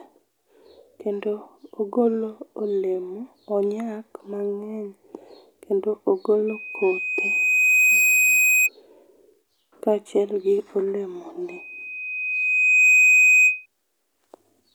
kendo ogolo olemo ,onyak mangeny kendo ogolo kodhi mangeny kachiel gi olemo ne